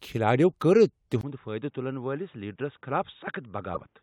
کھلاڑٮ۪و کٔر تہنٛد فٲیدٕ تلن وٲلس لیڈرس خلاف سخت بغاوت۔